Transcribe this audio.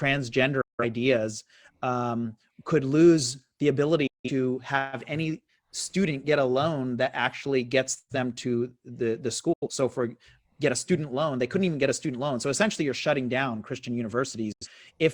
transgender ideas um, could lose the ability to have any student get a loan that actually gets them to the the school so for get a student loan they couldn't even get a student loan so essentially you're shutting down christian universities if